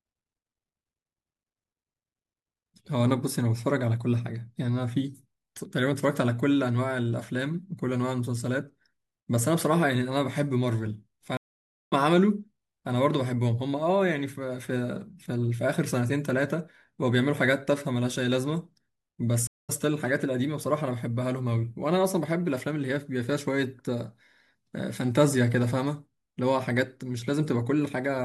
هو انا بص انا بتفرج على كل حاجة يعني انا في تقريبا اتفرجت على كل انواع الافلام وكل انواع المسلسلات بس انا بصراحه يعني انا بحب مارفل فاهمه عملوا انا برضو بحبهم هم اه يعني في في في, ال- في اخر سنتين ثلاثه بقوا بيعملوا حاجات تافهه ملهاش اي لازمه بس ستيل الحاجات القديمه بصراحه انا بحبها لهم قوي وانا اصلا بحب الافلام اللي هي بيبقى فيها شويه آه، فانتازيا كده فاهمه اللي هو حاجات مش لازم تبقى كل حاجه